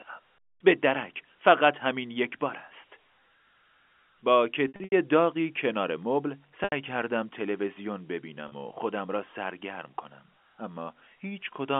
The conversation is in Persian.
به درک فقط همین یک بار است. با کتری داغی کنار مبل سعی کردم تلویزیون ببینم و خودم را سرگرم کنم. اما هیچ کدام